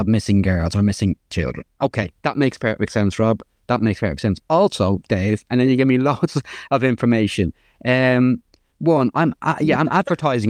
of missing girls or missing children. Okay, that makes perfect sense, Rob. That makes perfect sense. Also, Dave, and then you give me lots of information. Um, one, I'm uh, yeah, I'm advertising